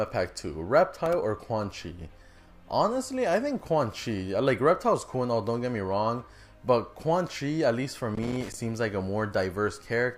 Pack 2? Reptile or Quan Chi? Honestly, I think Quan Chi, uh, like Reptile's cool and all, don't get me wrong, but Quan Chi, at least for me, seems like a more diverse character.